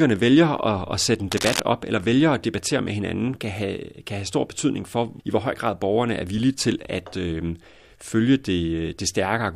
vælger at, at sætte en debat op, eller vælger at debattere med hinanden, kan have, kan have stor betydning for, i hvor høj grad borgerne er villige til at øh, følge det, øh, det stærke